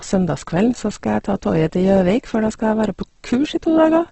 søndagskvelden så skal jeg ta toget til Gjøvik, for da skal jeg være på kurs i to dager.